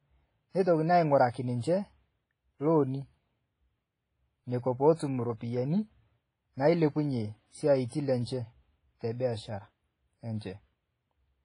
nitokini ainguraki ninche loani nekua natum ropiyani nailepunye siatin enye tebiashara enche.